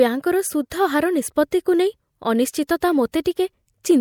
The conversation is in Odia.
ବ୍ୟାଙ୍କର ସୁଧ ହାର ନିଷ୍ପତ୍ତିକୁ ନେଇ ଅନିଶ୍ଚିତତା ମୋତେ ଟିକେ